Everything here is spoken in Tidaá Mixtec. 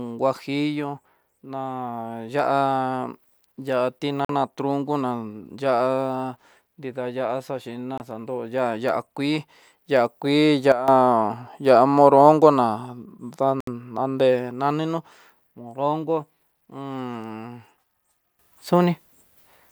huajillo ná ya'á ya'á na tinana trunkuna, ya'á da ya'á xaxhí na xan dó ya'á ya'á, yá kuii ya'á, ya'á moronco, na ndandé naninó nroko xoní.